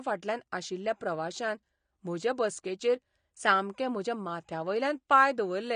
फाटल्यान आशिल्ल्या प्रवाशान म्हजे बसकेचेर सामके म्हज्या माथ्यावयल्यान पांय दवरले